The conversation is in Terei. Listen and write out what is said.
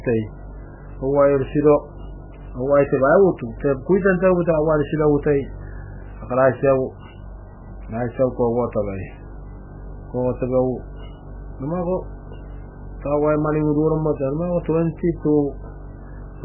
orutei oguai taa meragu, touno sensing oromoi mani urusonnai